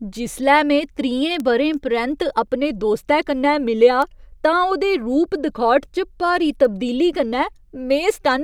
जिसलै में त्रीहें ब'रें परैंत्त अपने दोस्तै कन्नै मिलेआ तां उ'दे रूप दखौट च भारी तब्दीली कन्नै में सटन्न